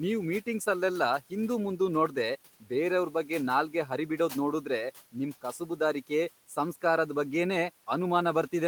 ನೀವ್ ಮೀಟಿಂಗ್ಸಲ್ಲೆಲ್ಲ ಹಿಂದುಮುಂದು ನೋಡ್ದೇ ಬೇರೆವ್ರ್ ಬಗ್ಗೆ ನಾಲ್ಗೆ ಹರಿಬಿಡೋದ್ ನೋಡುದ್ರೆ ನಿಮ್ ಕಸುಬುದಾರಿಕೆ, ಸಂಸ್ಕಾರದ್ ಬಗ್ಗೆನೇ ಅನುಮಾನ ಬರ್ತಿದೆ